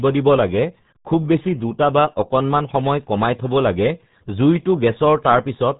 দিব লাগে খুব বেছি দুটা বা আৰু অকণমান সময় কমাই থ'ব লাগে জুইটো গেছৰ তাৰপিছত